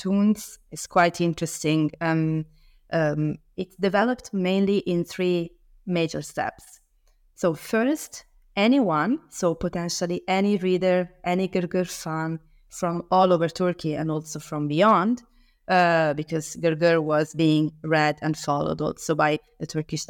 cartoons is quite interesting. Um, um, developed mainly in three major steps. So, first, anyone, so potentially any reader, any Gırgır fan from all over Turkey and also from beyond, uh, because Gırgır was being read and followed also by the Turkish